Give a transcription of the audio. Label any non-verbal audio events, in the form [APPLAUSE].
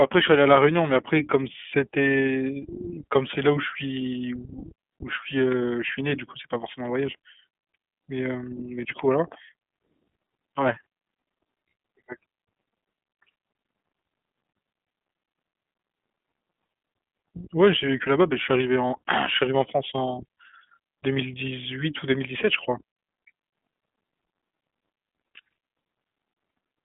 Après, je suis allé à La Réunion, mais après, comme c'était, comme c'est là où je suis, où je suis, euh, je suis né, du coup, c'est pas forcément un voyage. Mais, euh, mais du coup, voilà. Ouais. Ouais, j'ai vécu là-bas, ben, je suis arrivé en... [CLEARS THROAT] je suis arrivé en France en 2018 ou 2017, je crois.